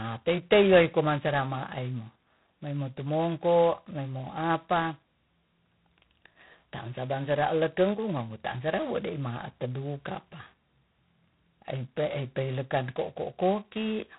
matetey yoai koman serama aymo emo tumongko emo apa tan sabanseran elekungmo tan serowude ma'a tedu kapa aypeaype lekan ko'ko koki